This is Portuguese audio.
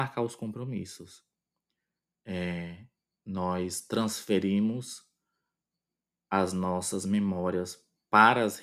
marcar os compromissos. É, nós transferimos as nossas memórias para as